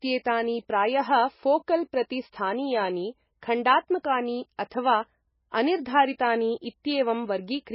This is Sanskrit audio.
इत्येतानि प्रायः फोकल् प्रति स्थानीयानि, खण्डात्मकानि अथवा अनिर्धारितानि इत्येवं वर्गीक्रियन्ते।